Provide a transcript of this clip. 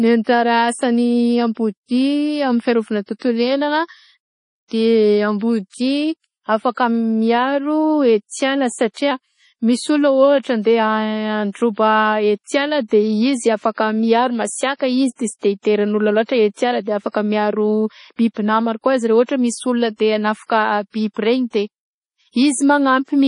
Ny anjara asan'ny amboadia amy fiarovana ny tontolo iaignana de amboadia afaka miaro etiala satria misy olona ôhatra andeha an-droba etiala de izy afaka miaro masiàka izy de sy de ediran olona etiala de afaka miaro biby namany koa izy raha ôhatra hoe misy olona andeha anafika biby regny de izy magnampy